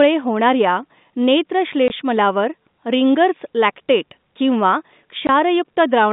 होणाऱ्या नेत्रश्लेष्मलावर Ringer's lactate किंवा क्षारयुक्त